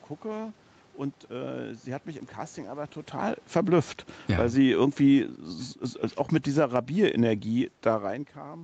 gucke. Und äh, sie hat mich im Casting aber total verblüfft, ja. weil sie irgendwie auch mit dieser Rabier-Energie da reinkam.